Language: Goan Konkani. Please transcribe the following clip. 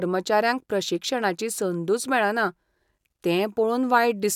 कर्मचाऱ्यांक प्रशिक्षणाची संदूच मेळना तें पळोवन वायट दिसता.